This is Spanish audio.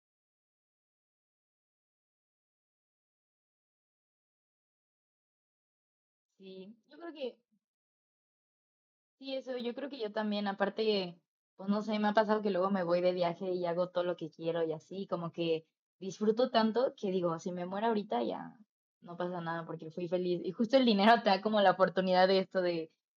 Sí, yo creo que Sí, eso yo creo que yo también, aparte, pues no sé, me ha pasado que luego me voy de viaje y hago todo lo que quiero y así, como que disfruto tanto que digo, si me muero ahorita ya no pasa nada porque fui feliz. Y justo el dinero te da como la oportunidad de esto de,